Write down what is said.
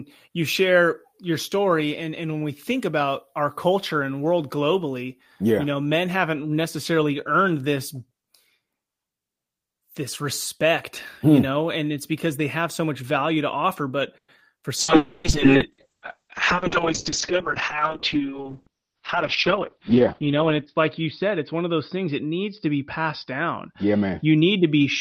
you share your story and and when we think about our culture and world globally yeah. you know men haven't necessarily earned this this respect hmm. you know and it's because they have so much value to offer but for some reason uh, haven't always discovered how to how to show it. Yeah. You know, and it's like you said, it's one of those things. It needs to be passed down. Yeah, man. You need to be